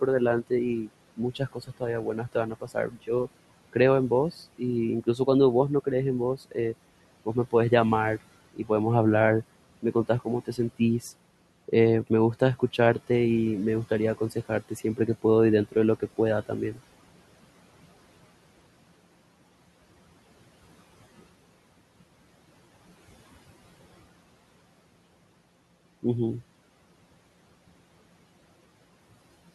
por delante y muchas cosas todavía buenas te van a pasar. Yo creo en vos y incluso cuando vos no crees en vos, eh, vos me podés llamar y podemos hablar, me contás cómo te sentís. eh, me gusta escucharte y me gustaría aconsejarte siempre que puedo y dentro de lo que pueda también. Ujú,